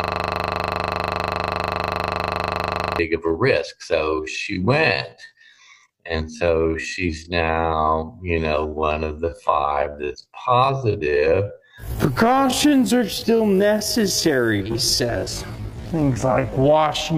big of a risk. So she went. And so she's now, you know, one of the five that's positive. Precautions are still necessary, he says. Things like washing